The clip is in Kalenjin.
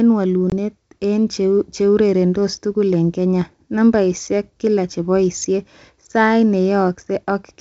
eng walunet eng cheurernshot tukul eng Kenya, nambeshekab kila cheboishe, sait neyoyoshek ak